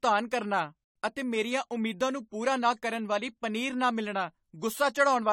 ਭੁਗਤਾਨ ਕਰਨਾ ਅਤੇ ਮੇਰੀਆਂ ਉਮੀਦਾਂ ਨੂੰ ਪੂਰਾ ਨਾ ਕਰਨ ਵਾਲੀ ਪਨੀਰ ਨਾ ਮਿਲਣਾ ਗੁੱਸਾ ਚੜ੍ਹਾਉਣ